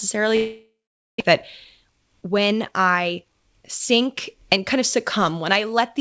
necessarily, that when I sink and kind of succumb, when I let